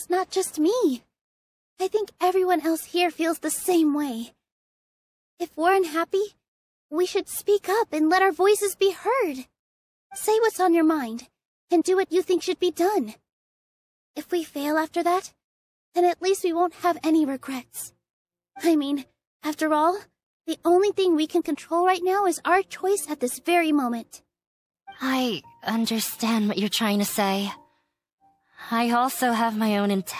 not just me. I think everyone else here feels the same way. If we're unhappy, we should speak up and let our voices be heard. Say what's on your mind, and do what you think should be done. If we fail after that, then at least we won't have any regrets. I mean, after all, the only thing we can control right now is our choice at this very moment. I understand what you're trying to say. I also have my own intense